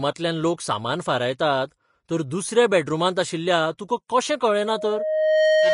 बॅडरूमांतल्यान चोर सामान फारायतात, तर दुसऱ्या बॅडरूमांत आशिल्ल्या तुका कशें कळ्ळे ना तर? पुलीस